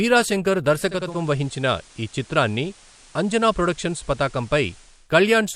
వీరా శంకర్ దర్శకత్వం వహించిన ఈ చిత్రాన్ని అంజనా ప్రొడక్షన్స్ పతాకంపై కళ్యాణ్